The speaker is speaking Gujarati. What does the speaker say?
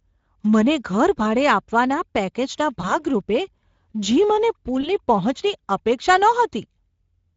મને ઘર ભાડે આપવાના પેકેજના ભાગરૂપે જિમ અને પૂલની પહોંચની અપેક્ષા નહોતી.